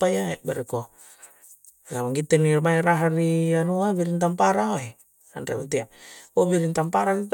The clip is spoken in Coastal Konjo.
ya bere' ko samang gitte' inni' a'baya raha' ri' anua' biring' tamparang', eh' anre' mo to' iya, o biring tamparang' intu'